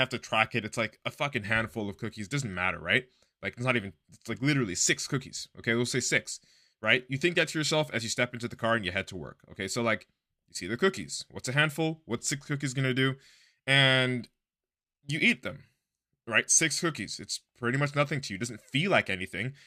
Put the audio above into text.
have to track it it's like a fucking handful of cookies doesn't matter right like it's not even it's like literally six cookies. Okay, we'll say six, right? You think that to yourself as you step into the car and you head to work. Okay, so like you see the cookies. What's a handful? What's six cookies gonna do? And you eat them, right? Six cookies. It's pretty much nothing to you. It doesn't feel like anything.